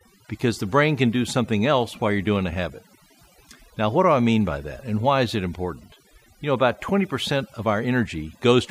because the brain can do something else while you're doing a habit. Now, what do I mean by that, and why is it important? You know, about 20% of our energy goes